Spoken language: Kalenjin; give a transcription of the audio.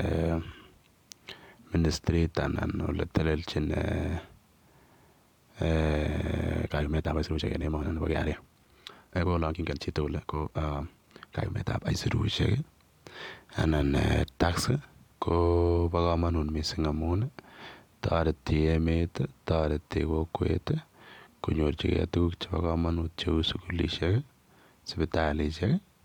ministriit anan ole teleljiin kayumeet ab aisirusiek nebo [Kenya revenue authority] eeh olaan kongeen chiii tugul ko kayumet ab aisirusiek ii anan tax kobaa kamanut missing amuun taretii emeet ii taretii kokwet ii konyoorjigei tuguuk chebo kamanut che uu sugulisheek ii sipitalishek ii